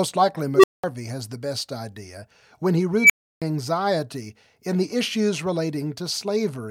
Most likely, McGarvey has the best idea when he roots anxiety in the issues relating to slavery